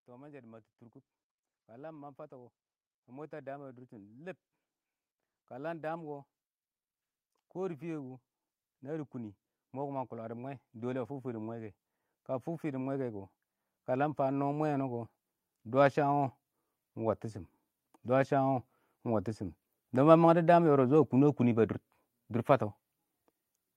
tɔ mɛn shɛ dɪ mang tɔ tʊʊr kʊb, ka lam mab fatɔ kɔ, mwɛta daam a dʊrshɪn lɪb ka lam ka lam daam kɔ dɪ fɪyɛ kʊ na dɪ kʊ nɪ, mɔ ɪng kʊ la dɪ mwɛ, ka fʊk fɪ dɪ mwɛ kɛ kɔ, ka fa fɪ dɪ mwɛ kɛ kɔ ,nɔ mwɛ wʊnɪ kɛ kɔ, dwa sham wɔ ɪng wɔttɪ shɪm, dwa sham wɔ ɪng wɔttɪ shɪm ba mang dɔ daam yɔrɔb kʊnʊng a kʊnɪ a dʊr fatɔ,